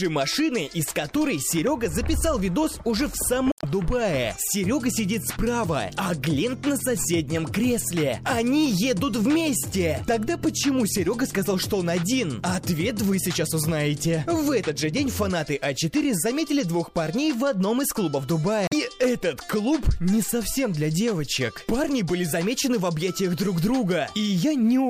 машины, из которой Серега записал видос уже в самом Дубае. Серега сидит справа, а Глент на соседнем кресле. Они едут вместе. Тогда Тогда почему Серега сказал, что он один? Ответ вы сейчас узнаете. В этот же день фанаты А4 заметили двух парней в одном из клубов Дубая. И этот клуб не совсем для девочек. Парни были замечены в объятиях друг друга. И я не